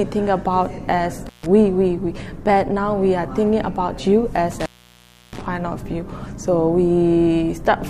think about as the we, we, we, but now we are thinking about you as point of view. So we start